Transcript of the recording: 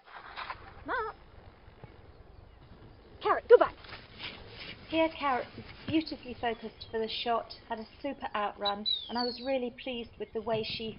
Pierre Carrot was beautifully focused for the shot, had a super outrun, and I was really pleased with the way she